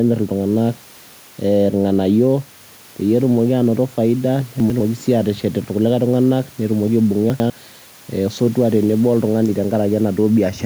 tenemir iltungank irnganayio, peyie etumoki aanoto faida netumoki sii aateshet irkuliake tunganak, netumoki aibunga osotua tenebo oltungani tenkaraki enaduoo biashara..